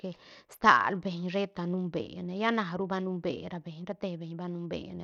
stal beñ sheta num bene lla naru va numbera beñ ra te beñ ba num bene